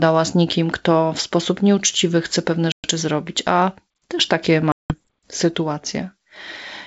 z nikim, kto w sposób nieuczciwy chce pewne rzeczy zrobić, a też takie mam sytuacje.